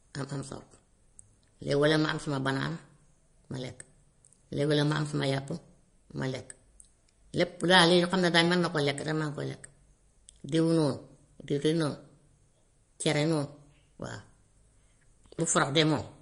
am am soow, léegi walla ma am suma banaana ma lekk, léeg-léeg ma am suma yàpp ma lekk, lépp laa lu yu xam ne daañ mën na ko lekk rek maa ngi koy lekk, diw noo, diwtiir noo, cere noo waa. Yu forox de moom